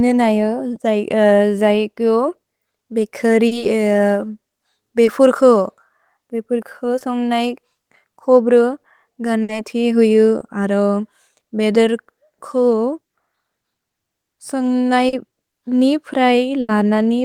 अयो जैक्यो बेकरि बेफुर्को। भेफुर्को सोम्नै कोब्र गनैति हुयु अरो बेदर्को। सोम्नै नि प्रए लननि